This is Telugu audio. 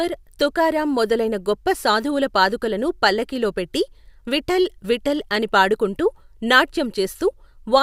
తుకారామ్ మొదలైన గొప్ప సాధువుల పాదుకలను పల్లకీలో పెట్టి, విఠ్ఠల్, విఠ్ఠల్ అని పాడుకుంటూ, నాట్యం చేస్తూ,